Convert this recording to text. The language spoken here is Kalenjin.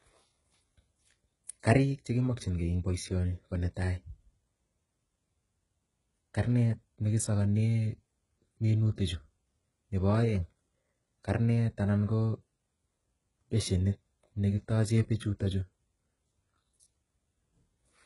Kariik chekipaishe Eng boishonii konkarnet anan ko bashenit nekitacheee pechutok chuu